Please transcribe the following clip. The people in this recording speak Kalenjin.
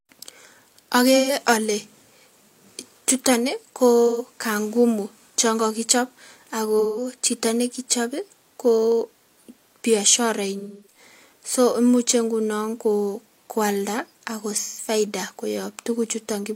Agere ale chutoon ii ko kangumu chaang kagichaap ago chitoo nekichaap ii ko biasharaindet so imuche ngunon koyaldaa agosich faida koyaab tuguchutaa